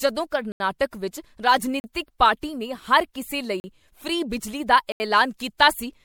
ਜਦੋਂ ਕਰਨਾਟਕ ਵਿੱਚ ਰਾਜਨੀਤਿਕ ਪਾਰਟੀ ਨੇ ਹਰ ਕਿਸੇ ਲਈ ਫ੍ਰੀ ਬਿਜਲੀ ਦਾ ਐਲਾਨ ਕੀਤਾ ਸੀ